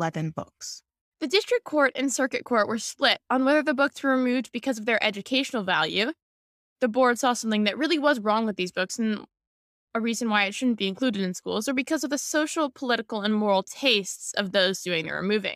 11 books. The district court and circuit court were split on whether the books were removed because of their educational value. The board saw something that really was wrong with these books and a reason why it shouldn't be included in schools, or because of the social, political, and moral tastes of those doing the removing.